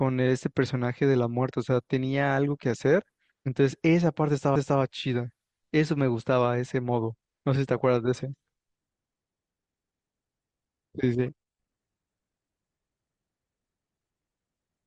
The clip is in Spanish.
con este personaje de la muerte, o sea, tenía algo que hacer, entonces esa parte estaba chida, eso me gustaba, ese modo, no sé si te acuerdas de ese. Sí, sí.